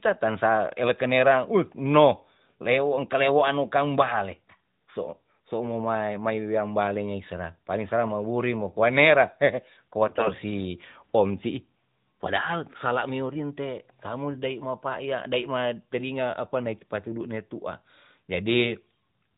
tan sa ele kenera no lewo ka lewoan kang bale ta' so somo mai mai wean bale nyai sera paling sera mo wuri mo kua nera kotor si om ti'i padahal salah mu rinte kamu dai ma mapakya dai ma telinga apa ne patudu ne tu'a jadi